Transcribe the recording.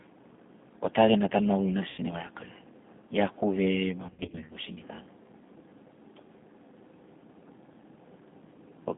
o ta gena tanu magurina asi tana vaga lakavaia iaku verere e maino ai mogo tana tanu.